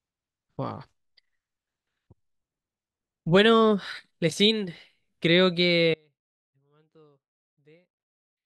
Wow. Bueno, Lesin, creo que